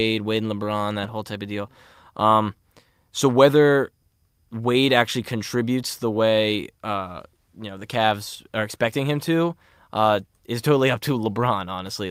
Wade and LeBron, that whole type of deal. Um, so whether Wade actually contributes the way uh, you know the Cavs are expecting him to uh, is totally up to LeBron. Honestly,